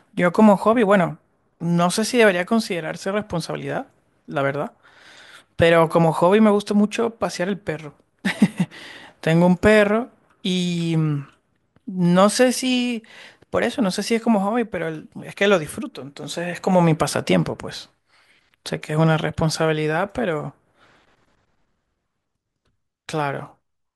Yo como hobby, bueno, no sé si debería considerarse responsabilidad, la verdad, pero como hobby me gusta mucho pasear el perro. Tengo un perro y... mm, No sé si, por eso, no sé si es como hobby, pero el- es que lo disfruto, entonces es como mi pasatiempo, pues. Sé que es una responsabilidad, pero claro,